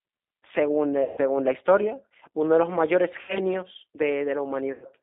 según, eh, según la historia, uno de los mayores genios de, de la humanidad.